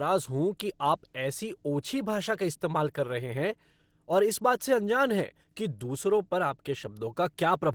नाराज हूँ कि आप ऐसी ओछी भाषा का इस्तेमाल कर रहे हैं और इस बात से अनजान हैं कि दूसरों पर आपके शब्दों का क्या प्रभाव